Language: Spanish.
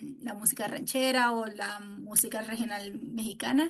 la música ranchera o la música regional mexicana